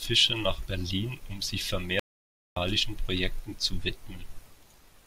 Fischer nach Berlin, um sich vermehrt musikalischen Projekten zu widmen.